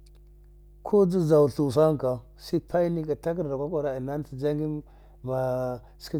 ku ju jau thu sanaka sipaiika takarda kwa kwara aynin cha janggi ma ski a